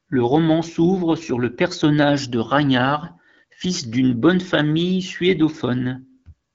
Le roman s'ouvre sur le personnage de Ragnar, fils d'une bonne famille suédophone.